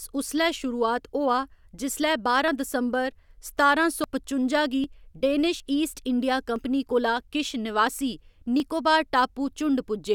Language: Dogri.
उसलै शुरूआत होआ जिसलै बारां दिसंबर सतारां सौ पचुंजा गी डेनिश ईस्ट इंडिया कंपनी कोला किश नवासी निकोबार टापू झुण्ड पुज्जे।